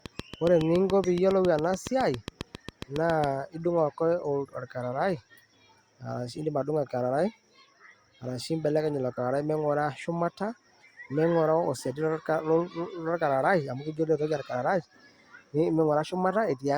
ore eninko teniyioolu ena siai naa idung ake orkarrarai aahu indim atudung enkararai ashu imbelekeny enkararai mingura shumata, etii